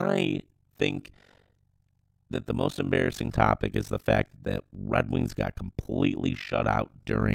I think that the most embarrassing topic is the fact that Red Wings got completely shut out during